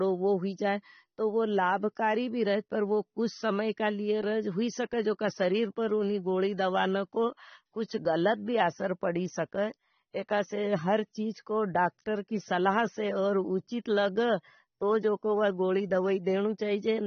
वो हुई जाये। तो वो लाभकारी भी रह। पर वो उस समय के लिए राज हुयी सके। की ओक्की सरीर पर ओनी गोली दावा नाको कुछ ग़लत भी असर पड़ी सके। तो उका स्वास्थ पर उको गलत भी असर पड़ी सकता। एकासे हर चीज को डाक्टर की सलह से। और उचित लग तो जोको वा गोली दवाई देनु चाहिए,